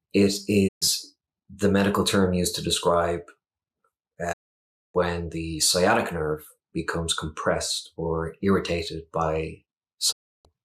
It is the medical term used to describe when the sciatic nerve becomes compressed or irritated by something.